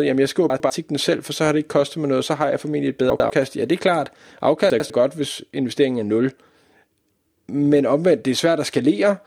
Jamen, jeg skriver bare artiklen selv, for så har det ikke kostet mig noget, så har jeg formentlig et bedre afkast. Ja, det er klart, afkastet er godt, hvis investeringen er nul. Men omvendt, det er svært at skalere,